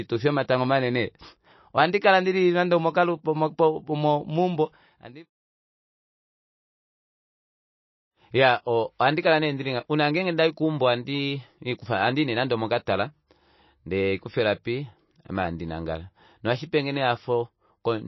loitufi yomatango manene ohandi kala ndili nande omo- mo memumbo handi iyaa ohandi kala nee ndili ngaha una ngenge ndayi keumbo ohandii nee nande omokatala ndee haikufa elapi ame handi nangala nohashipenge nee ehafo